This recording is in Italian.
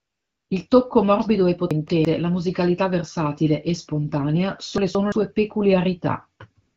Il tocco morbido e potente, la musicalità versatile e spontanea, sono le sue peculiarità.